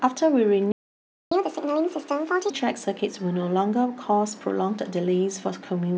after we renew the signalling system faulty track circuits will no longer cause prolonged delays force